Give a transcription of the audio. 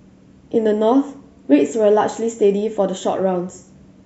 in the north rates were largely steady for the short rounds